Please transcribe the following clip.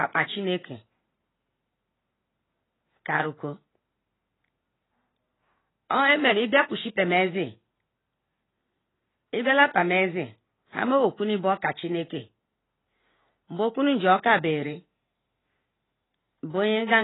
chineke karokwu ohan meru ibiala kpal maze i han moyekunu bo aka chineke nu bokum akpal berera